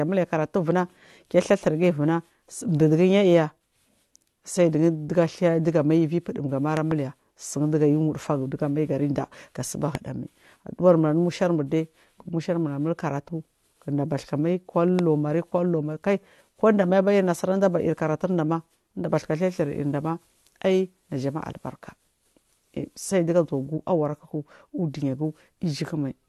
mule karatu uvuna ke guri thir giya uvuna dudigu yi a iya sai digu diga ather dugama alar vi buduni galuba mule tsegayi umai wudutagu digamma daleba da gasuba huda gatubar namur musuarmur dai mushar mur amul karatu kind baska mail u lau mari kai dinda mai alar iri nasara kinda tba mul karatunda ma din baska gur thir da ya ai najama albarka salldigabaskagu a wara khmai u dunya gu iju khmai